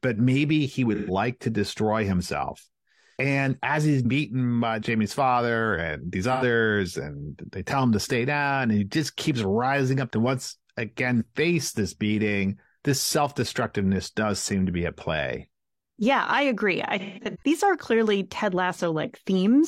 but maybe he would like to destroy himself. And as he's beaten by Jamie's father and these others, and they tell him to stay down, and he just keeps rising up to once again face this beating, this self destructiveness does seem to be at play. Yeah, I agree. I think that these are clearly Ted Lasso like themes